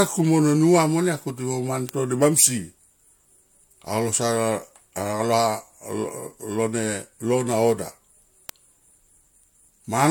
ku mono nua mon ya ku duo mang to no mamsie. Alo sait alo ne law na order, mana